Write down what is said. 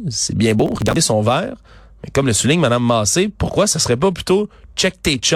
c'est bien beau, regarder son verre. Mais comme le souligne Mme Massé, pourquoi ça serait pas plutôt check tes